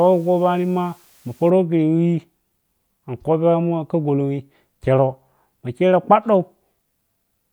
wawi kabanin ma. poro we kuryi ma kobon ka golonghi cheroe ma chelro ɓaɗɗou